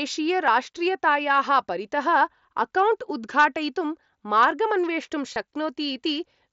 विदेशीयराष्ट्रीयतायाः परितः अकौण्ट् उद्घाटयितुं मार्गम् अन्वेष्टुं शक्नोति इति